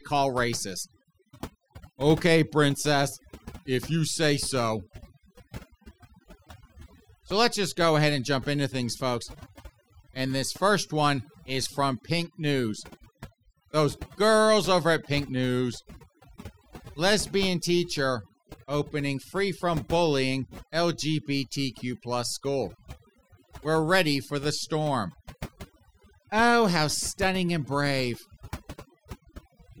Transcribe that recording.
call racist. Okay, princess, if you say so. So let's just go ahead and jump into things, folks. And this first one is from Pink News. Those girls over at Pink News. Lesbian teacher opening free from bullying LGBTQ plus school. We're ready for the storm. Oh, how stunning and brave.